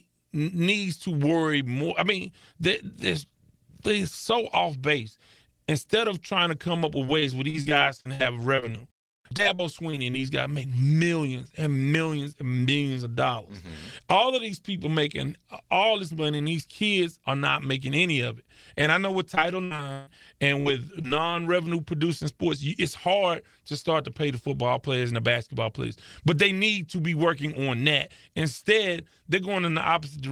needs to worry more. I mean, they're, they're, they're so off base. Instead of trying to come up with ways where these guys can have revenue, Dabo Swinney and these guys make millions and millions and millions of dollars. Mm-hmm. All of these people making all this money, and these kids are not making any of it. And I know with Title IX and with non-revenue producing sports, it's hard to start to pay the football players and the basketball players, but they need to be working on that. Instead, they're going in the opposite